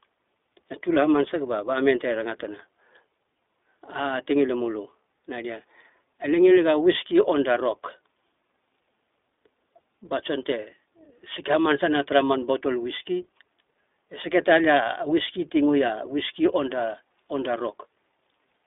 na tuol hamasag ba baman te rangatana. Aha te ngile mölö? Na lia ngilega wiski on da rok, ba tson te seke hamanasana tara man botol wiski, e seke talei a wiski ti ngoeia wiski on da on da rok.